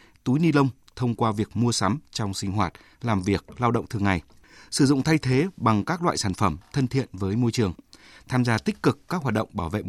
túi ni lông thông qua việc mua sắm trong sinh hoạt, làm việc, lao động thường ngày, sử dụng thay thế bằng các loại sản phẩm thân thiện với môi trường, tham gia tích cực các hoạt động bảo vệ